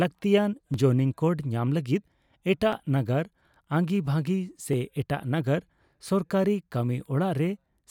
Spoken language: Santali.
ᱞᱟᱠᱛᱤᱭᱟᱱ ᱡᱳᱱᱤᱝ ᱠᱳᱰ ᱧᱟᱢ ᱞᱟᱹᱜᱤᱫ ᱮᱴᱟᱜ ᱱᱟᱜᱟᱨ ᱟᱹᱜᱤᱵᱷᱟᱹᱵᱤ ᱥᱮ ᱮᱴᱟᱜ ᱱᱟᱜᱟᱨ ᱥᱚᱨᱠᱟᱨᱤ ᱠᱟᱹᱢᱤ ᱚᱲᱟᱜ ᱨᱮ